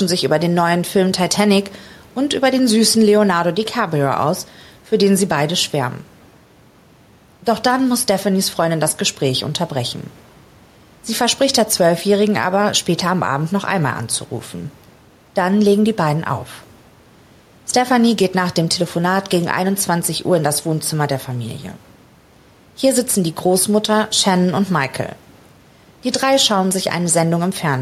sich über den neuen Film Titanic und über den süßen Leonardo DiCaprio aus, für den sie beide schwärmen. Doch dann muss Stephanies Freundin das Gespräch unterbrechen. Sie verspricht der Zwölfjährigen aber, später am Abend noch einmal anzurufen. Dann legen die beiden auf. Stephanie geht nach dem Telefonat gegen 21 Uhr in das Wohnzimmer der Familie. Hier sitzen die Großmutter, Shannon und Michael. Die drei schauen sich eine Sendung im Fernsehen